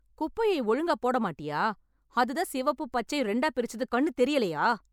குப்பையை ஒழுங்கா போட மாட்டியா அதுதான் சிவப்பு பச்சை ரெண்டா பிரிச்சது கண்ணு தெரியலையா?